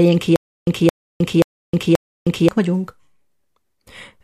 elején vagyunk?